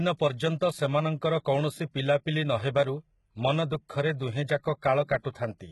ଦିନ ପର୍ଯ୍ୟନ୍ତ ସେମାନଙ୍କର କୌଣସି ପିଲାପିଲି ନ ହେବାରୁ, ମନଦୁଃଖରେ, ଦୁହେଁଯାକ କାଳ କାଟୁଥାନ୍ତି ।